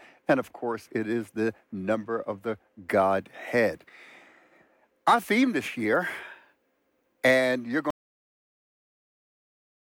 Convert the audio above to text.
and of course, it is the number of the Godhead. Our theme this year, and you're going